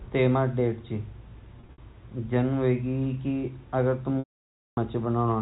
बाटिन लयन वेगि ता गरंटी महीना, छे महीने